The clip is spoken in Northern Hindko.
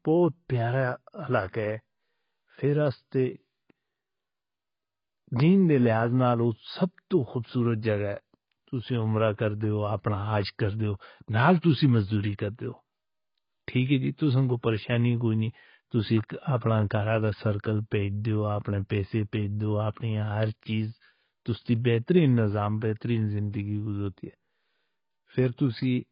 بہت پیارا علاقہ ہے۔ پھر ہم دین دے لحاظ توں سب توں خوبصورت جگہ ہے۔ تاں آپ عمرہ کرتے ہو، اپنا حج کرتے ہو، نال تمہیں مزدوری کرتے ہو، ٹھیک ہے جی، تمہیں کوئی پریشانی کوئی نہیں۔ تمہیں اپنا گھر دا سرکل پیج دو، اپنے پیسے پیج دو، اپنی ہر چیز تمہاری بہترین نظام تے بہترین زندگی گزرتی ہے۔ پھر تمہیں